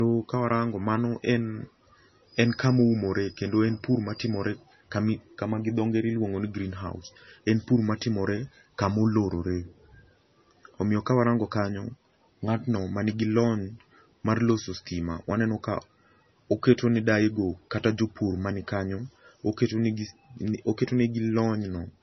kendo ka warango mano en kama oumore kendo en pur matimore kama gidonge iluongo ni greenhouse, en pur matimore kama olorore. Omiyo ka warango kanyo, ngatno manigi lony mar loso stima waneno ka oketo ne daye go kata jopur mani kanyo, oketo negi lony no